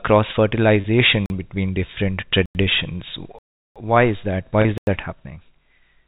cross fertilization between different traditions. Why is that? Why is that happening?